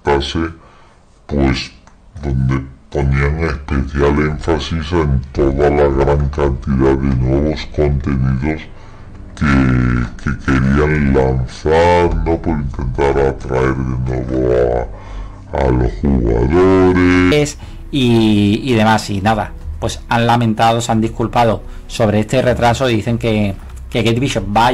pues donde ponían especial énfasis en toda la gran cantidad de nuevos contenidos que, querían lanzar, ¿no? Por intentar atraer de nuevo a, los jugadores y demás. Y nada, pues han lamentado, se han disculpado sobre este retraso. Dicen que, que va a